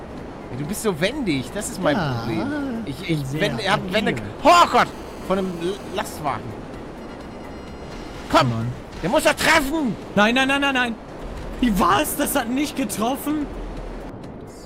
Du bist so wendig, das ist mein ja, Problem. Ich, ich er hat Wende. Oh Gott! Von einem Lastwagen. Komm! Mann. Der muss doch treffen! Nein, nein, nein, nein, nein! Wie war es? Das hat nicht getroffen?